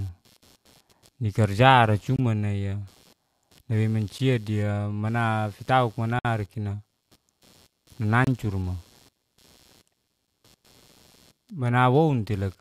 nikarjara cuma nai'a dawe mancia dia mana fitauk manarikina nanancur mo, manawoun tei loka.